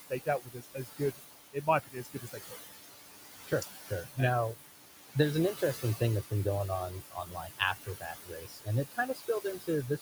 they dealt with as, as good, in my opinion, as good as they could. Sure, sure. Yeah. Now, there's an interesting thing that's been going on online after that race, and it kind of spilled into this